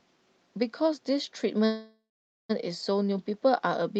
because this treatment is so new people are A bit